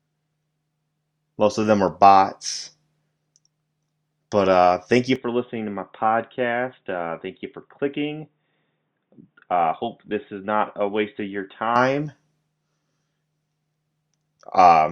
Most of them are bots. But uh, thank you for listening to my podcast. Uh, thank you for clicking. Uh, hope this is not a waste of your time. Um,